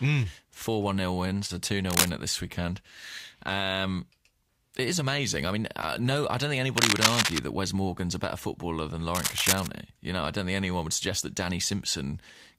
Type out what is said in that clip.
hmm. four one 0 wins, a two 0 win at this weekend. Um, it is amazing. I mean, uh, no, I don't think anybody would argue that Wes Morgan's a better footballer than Laurent Koscielny. You know, I don't think anyone would suggest that Danny Simpson